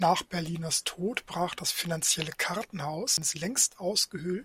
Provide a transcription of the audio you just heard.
Nach Berliners Tod brach das finanzielle Kartenhaus seines längst ausgehöhlten